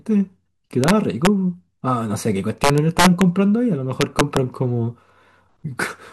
quedaba rico. po. Ah, no sé qué cuestiones le estarán comprando ahí. A lo mejor compran como